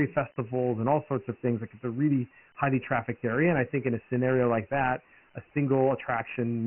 festivals and all sorts of things like it's a really highly trafficked area and i think in a scenario like that a single attraction